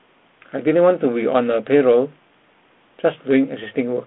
I didn't want to be on a payroll just doing existing work